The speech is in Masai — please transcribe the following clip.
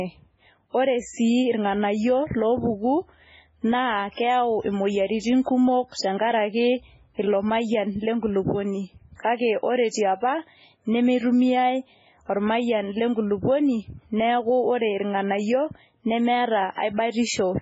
Ore si irng'anayio loopuku, naa keau imoyiaritin kumok tenkaraki ilo mayian lenkulukuoni. Kake kore tiapa, nimitumiai ormayian lenkulukuoni, neeku ore irng'anayio, nemeeta ai baatisho